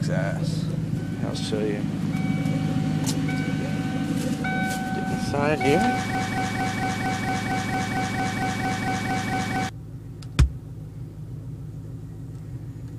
ass. I'll show you. Get inside here.